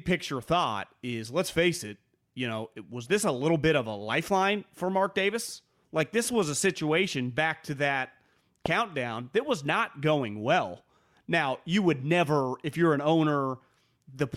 picture thought is let's face it, you know, was this a little bit of a lifeline for Mark Davis? Like this was a situation back to that countdown that was not going well. Now, you would never, if you're an owner, the